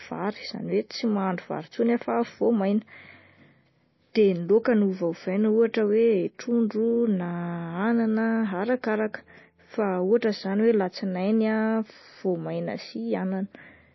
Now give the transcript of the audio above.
vary izany hoe tsy mahandro vary intsony ah fa voamaina de laoka no ovaovaina ohatra hoe trondro na anana arakaraka fa ohatra izany hoe alatsinainy ah voamaina sy anana